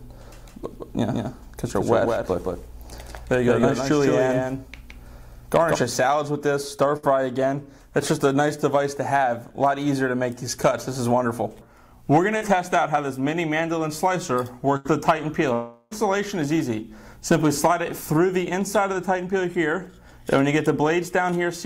Yeah, because they're wet, but there you go. Nice julienne. Garnish your salads with this, stir fry again. That's just a nice device to have. A lot easier to make these cuts. This is wonderful. We're going to test out how this mini mandolin slicer works with the Titan peeler. Installation is easy. Simply slide it through the inside of the Titan peeler here. Then when you get the blades down here